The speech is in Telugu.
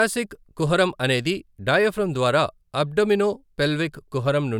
థొరాసిక్ కుహరం అనేది డయాఫ్రామ్ ద్వారా అబ్డోమినోపెల్విక్ కుహరం